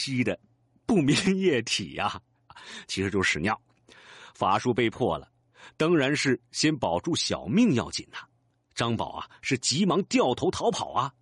兮的不明液体呀？其实就是屎尿。法术被破了，当然是先保住小命要紧呐！张宝啊，是急忙掉头逃跑啊！